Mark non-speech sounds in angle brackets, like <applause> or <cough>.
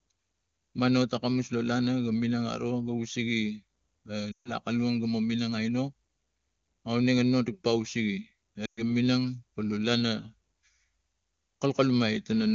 manu takamus lo lana lo minang aro go usege <hesitation> e laklak galung ganu minang ainu auna ga no gi pausege minang kulu lana kalkalmi te tana